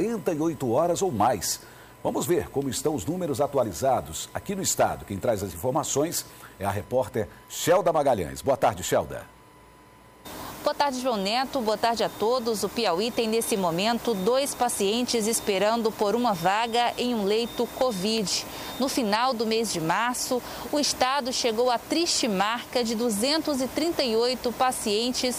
48 horas ou mais. Vamos ver como estão os números atualizados aqui no estado. Quem traz as informações é a repórter Shelda Magalhães. Boa tarde, Shelda. Boa tarde, João Neto. Boa tarde a todos. O Piauí tem nesse momento dois pacientes esperando por uma vaga em um leito Covid. No final do mês de março, o estado chegou à triste marca de 238 pacientes